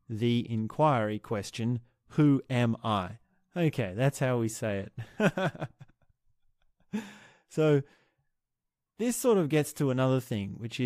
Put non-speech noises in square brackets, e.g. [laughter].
the inquiry question, Who am I? Okay, that's how we say it. [laughs] so, this sort of gets to another thing, which